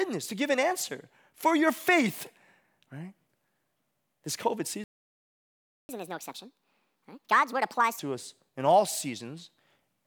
witness, to give an answer for your faith, right? This COVID season is no exception. Right? God's word applies to us in all seasons,